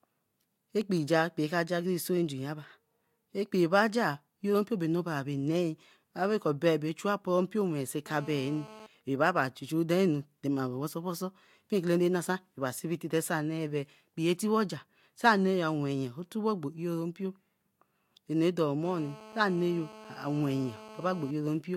ekpee ja ekpee ba ja asoe nju jaba ekpee ba ja abekor abe chue mpio wensokabi ebabachuchu denu in na wosowoso anu nasan akasin na bae e tiwo jar etiwo gbo oroo mpio anu do omoru awen yen oroo mpio